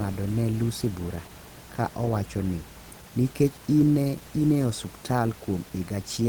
ong'ado ne Lussi bura ka owacho ni: nikech in ne in e suptal kuom higa achiel